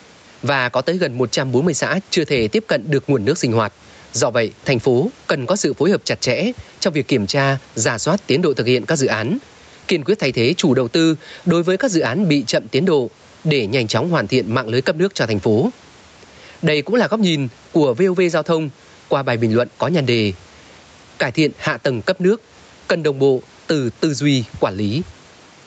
và có tới gần 140 xã chưa thể tiếp cận được nguồn nước sinh hoạt. Do vậy, thành phố cần có sự phối hợp chặt chẽ trong việc kiểm tra, giả soát tiến độ thực hiện các dự án, kiên quyết thay thế chủ đầu tư đối với các dự án bị chậm tiến độ để nhanh chóng hoàn thiện mạng lưới cấp nước cho thành phố. Đây cũng là góc nhìn của VOV Giao thông qua bài bình luận có nhan đề Cải thiện hạ tầng cấp nước, cần đồng bộ từ tư duy quản lý.